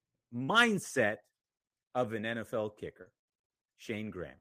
mindset of an NFL kicker, Shayne Graham.